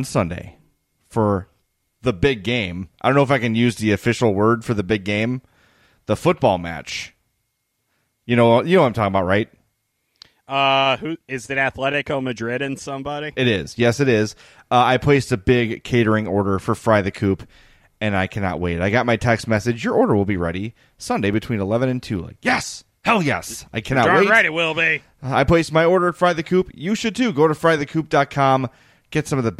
Sunday for the big game. I don't know if I can use the official word for the big game the football match. You know, you know what I'm talking about, right? Uh, who is it? Atletico Madrid and somebody? It is. Yes, it is. Uh, I placed a big catering order for Fry the Coop, and I cannot wait. I got my text message. Your order will be ready Sunday between 11 and 2. Like, yes. Hell yes. I cannot Darn wait. right it will be. I placed my order at Fry the Coop. You should too. Go to frythecoop.com. Get some of the